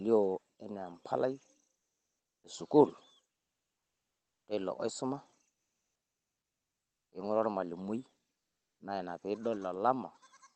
nalioo anaa empalai esulkuul eilo oisuma. eingura ormalimui, naa ina pee idol olama